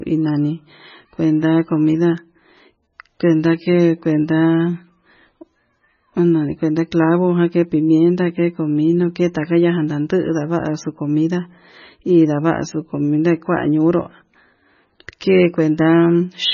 iin nani kuenta comida kuenta ke kuenta unani kuenta clavojan, ke pimienta, ke comino ke takaya kuntandu ndavaxu comida indaxu comida kua ñunruu ke cuenta